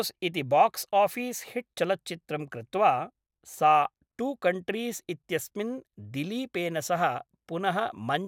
इति box office hit चलच्चित्रं कृत्वा सा टू कण्ट्रीस् इत्यस्मिन् दिलीपेन सह पुनः